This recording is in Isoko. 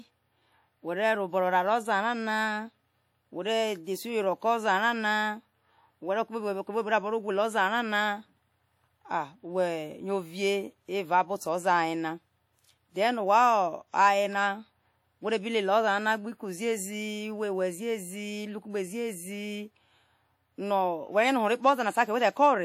whe re ro obo ro ta rie oza ra na were dhese uyoyo ro ke oza ra na no wero oke kpobi whe be ro bo ro gwolo oza ra na a whe yo ovie evao abo to oza yena then wao aye na whe te bi lele oza rana ghi ike ziezi wie we ziezi luku ghe ziezi no we rie no oho re kpe oza na tao whe te ko